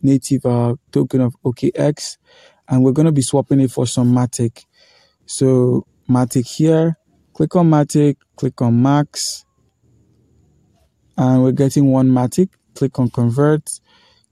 native uh, token of OKX and we're going to be swapping it for some Matic. So Matic here, click on Matic, click on Max, and we're getting one Matic. Click on Convert,